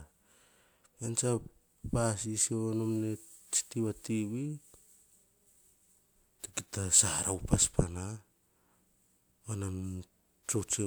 Ean tsa vasisio nom nao etsiti vati vui. Kita sara upas pana, panan tsotsoe